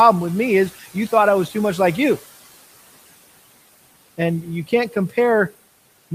problem with me is you thought I was too much like you. And you can't compare